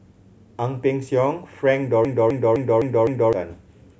Ang Peng Siong Frank Tan